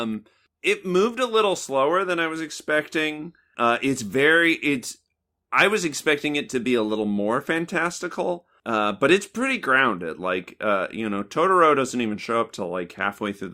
it moved a little slower than i was expecting uh it's very it's i was expecting it to be a little more fantastical uh, but it's pretty grounded. Like, uh, you know, Totoro doesn't even show up till like halfway through the